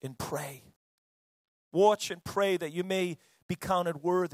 and pray. Watch and pray that you may be counted worthy